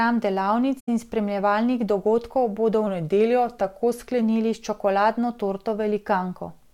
delavnic in spremljevalnih dogodkov bodo v nedeljo tako sklenili s čokoladno torto velikanko.